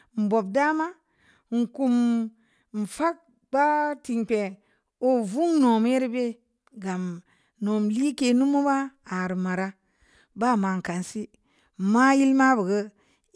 Nbugdama nkum afagba timpe ovun num meyeribe gam num like numaba armara ba man kansi manli nmabugu